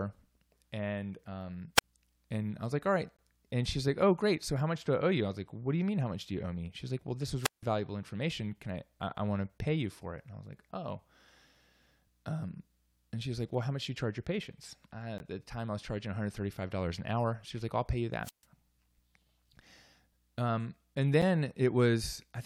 and, um, and I was like, all right. And she's like, oh, great. So how much do I owe you? I was like, what do you mean, how much do you owe me? She's like, well, this was valuable information. Can I, I, I want to pay you for it. And I was like, oh. Um, and she was like, well, how much do you charge your patients? Uh, at the time I was charging $135 an hour. She was like, I'll pay you that. Um, and then it was, I